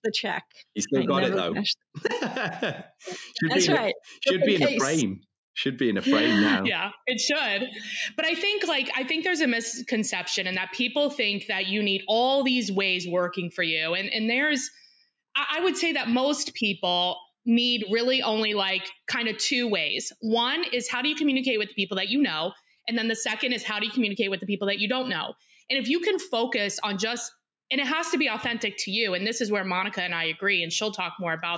the check. He still I got it though. should That's be, right. Should be in the frame should be in a frame now. yeah, it should. But I think like I think there's a misconception and that people think that you need all these ways working for you. And and there's I would say that most people need really only like kind of two ways. One is how do you communicate with the people that you know? And then the second is how do you communicate with the people that you don't know? And if you can focus on just and it has to be authentic to you. And this is where Monica and I agree, and she'll talk more about